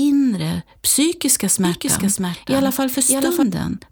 inre, psykiska smärtan, i alla fall för stunden,